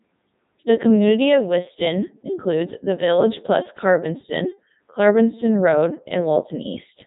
The community of Wiston includes the village plus Clarbeston, Clarbeston Road and Walton East.